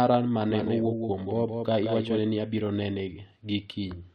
mara mane owuok kuom Bob ka iwachone ni abiro neno gi kiny.